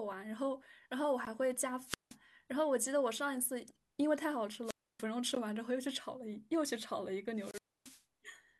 完，然后然后我还会加然后我记得我上一次因为太好吃分钟吃完之后又去炒了一又去炒了一个